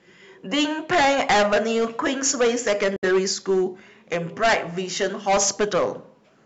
Din Pang Avenue Queensway Secondary School and Bright Vision Hospital